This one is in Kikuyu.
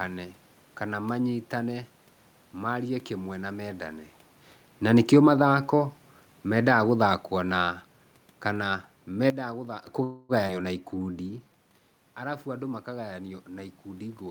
kana manyĩtane, marie kĩmwe na mendane. Na nĩkĩo mathako mendaga gũthakwo na kana mendaga kũgayanio na ikundi arabu andũ makagayanio na ikundi